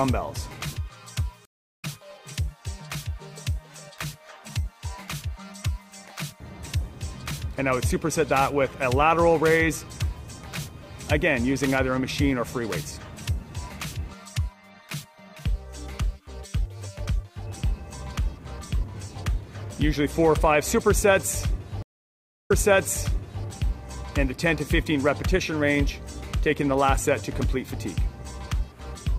dumbbells. and I would superset that with a lateral raise, again, using either a machine or free weights. Usually four or five supersets in the 10 to 15 repetition range, taking the last set to complete fatigue.